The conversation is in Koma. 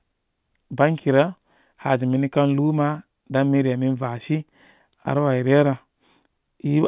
bankurə. Hoje min kən lúú ma dar mire min rosi. Ar wow áy rgə rə iar